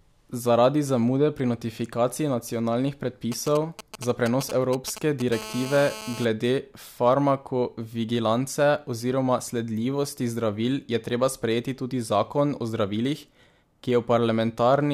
Zaradi zamude pri notifikaciji nacionalnih predpisov za prenos evropske direktive glede farmakovigilance oziroma sledljivosti zdravil je treba sprejeti tudi zakon o zdravilih, ki je v parlamentarni